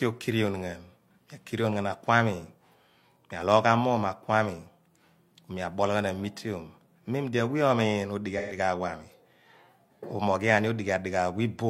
okirion ghan mi akirion ghan akuami mi aalogh ghan muum akuami ku mi abol ghan amiteom mem di awe oomiin odighi adighaagh pho aami, uphomoghian odighi adighaagh pho